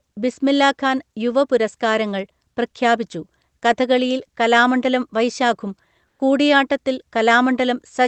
ബിസ്മില്ലാഖാന്‍ യുവ പുരസ്ക്കാരങ്ങള്‍ പ്രഖ്യാപിച്ചു കഥകളിയില്‍ കലാമണ്ഡലംവൈശാഖും, കൂടിയാട്ടത്തില്‍ കലാമണ്ഡലംസജിത്ത്